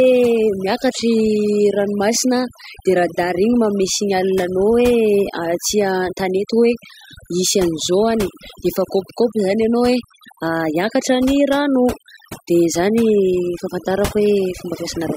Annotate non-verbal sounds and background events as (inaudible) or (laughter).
miakatra i ranomasigna, de radara igny manome signal anao hoe aty an-tanety hoe hisy an'zao any, de efa kôpikôpy zany ianao hoe (hesitation) hiakatra ny rano de zany fahafantarako hoe fomba fiasanà